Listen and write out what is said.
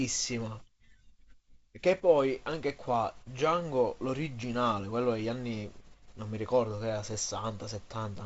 Che poi, anche qua, Django, l'originale, quello degli anni, non mi ricordo che era 60, 70,